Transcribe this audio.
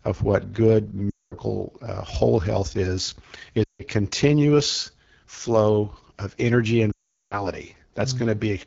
of what good miracle uh, whole health is is continuous flow of energy and vitality. That's mm-hmm. going to be a